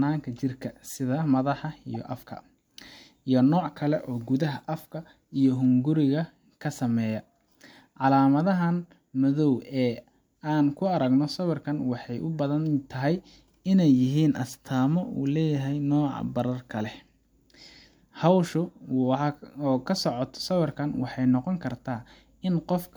iyo nooc kale ee gudaha afka, calamadaha waxeey ubadan tahay astaamo, howsha waxeey noqon kartaa in